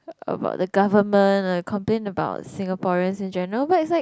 about the government uh complain about Singaporean in general it's like